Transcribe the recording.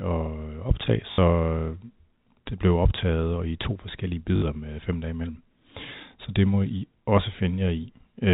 at optage, så det blev optaget og i to forskellige bidder med fem dage imellem. Så det må I også finde jer i.